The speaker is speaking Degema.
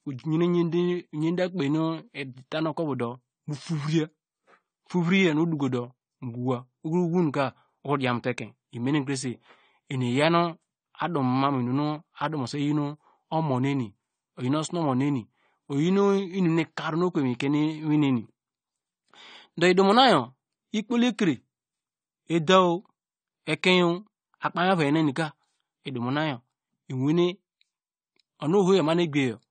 oyan akpe nu itan okwuvo du mu tovri yaw ufovry nu udoko du owoi ka okro dion mu utu ekein imene krese em euan adumo ubese yin omonese uyin osnumoneni oyin inunu ikar okuve ikiyin iwinene fu idumo na you ikol ekre ada ekein akpar avai ne ni ka idumo na yor iwine uno ohor yor manor egbiye yor